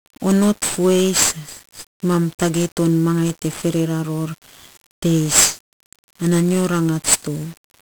onoy tsuri mam tagei ton mangai te ferera ror teis, ana nyo rangats to.